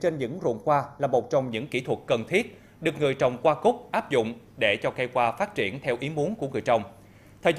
trên những ruộng qua là một trong những kỹ thuật cần thiết được người trồng qua cúc áp dụng để cho cây qua phát triển theo ý muốn của người trồng. Thời